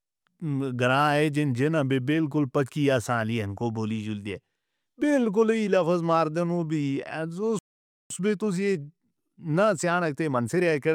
گرہاں ہیں جن جنہاں بے بلکل پکی آسانی ان کو بولی جُلدی ہے۔ بلکل یہی لفظ مار دنوں بھی، انصوص بھی، تُسی نہ سیاں ہے تے منسرے ہے کدہ